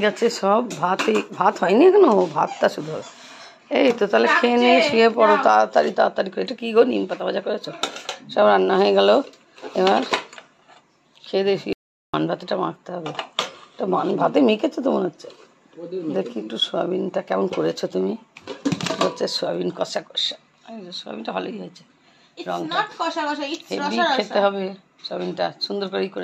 গেছে সব ভাতই ভাত হয়নি এখনো ভাতটা শুধু এই তো তাহলে খেয়ে নিয়ে শুয়ে পড়ো তাড়াতাড়ি তাড়াতাড়ি করে এটা কী গো নিম পাতা ভাজা করেছো সব রান্না হয়ে গেল এবার খেয়ে দিয়ে শুয়ে মান ভাতটা মারতে হবে এটা মান ভাতে মেখেছো তো মনে হচ্ছে দেখি একটু সোয়াবিনটা কেমন করেছো তুমি হচ্ছে সোয়াবিন কষা কষা সোয়াবিনটা ভালোই হয়েছে রংটা হেভি খেতে হবে সোয়াবিনটা সুন্দর করেই